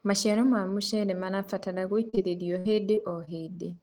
maciaro ma mucere marabatara gũitiririo hĩndĩ o hĩndĩ